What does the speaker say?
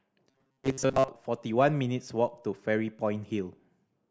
it's about forty one minutes' walk to Fairy Point Hill